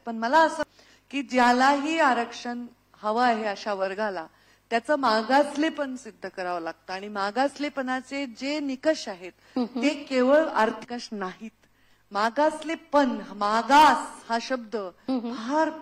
पण मला असं की ज्यालाही आरक्षण हवा आहे अशा वर्गाला त्याचं मागासलेपण सिद्ध करावं लागतं आणि मागासलेपणाचे जे निकष आहेत ते केवळ आर्थिक निकष नाहीत मागासलेपण मागास हा शब्द फार